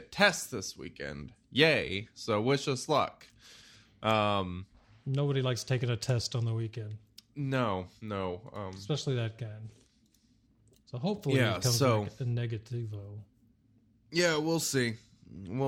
tests this weekend. Yay! So wish us luck. Um, Nobody likes taking a test on the weekend. No, no. Um, Especially that guy. So hopefully yeah, it comes so, back a negativo. Yeah, we'll see. We'll